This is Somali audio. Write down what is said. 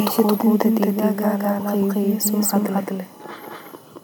heshid quudinta digaaga alaab-qeybiye sumcad leh.